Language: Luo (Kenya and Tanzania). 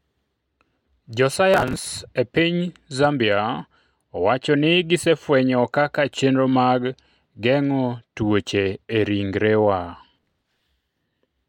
Jo sayans e piny Zambia owacho ni gisefwenyo kaka chenro mag geng'o tuoche e ringwewa